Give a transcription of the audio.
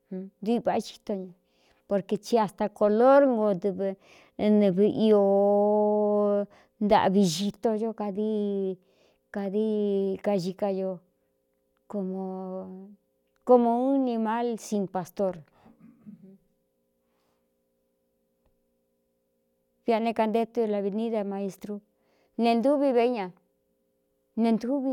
Ntuvi vāꞌá xitó ña porque tsí asta color ngo dɨvɨ nɨvɨ io ntaꞌvi xitoño kadi kadii kaxika ño komo un nimal sin pastor viꞌa ne kante tú o a venída maestru ne ntúvi v ña ne